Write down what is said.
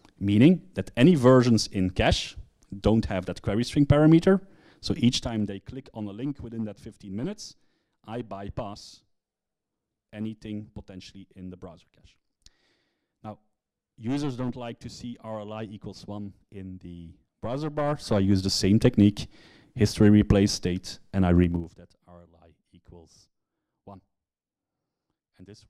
Meaning that any versions in cache don't have that query string parameter. So each time they click on a link within that 15 minutes, I bypass anything potentially in the browser cache users don't like to see RLI equals one in the browser bar, so I use the same technique, history replace state, and I remove that RLI equals one. And this